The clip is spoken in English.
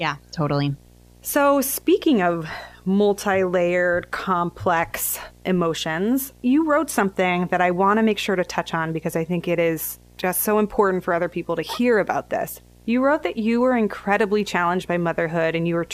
Yeah, totally. So, speaking of multi layered, complex emotions, you wrote something that I want to make sure to touch on because I think it is just so important for other people to hear about this. You wrote that you were incredibly challenged by motherhood and you were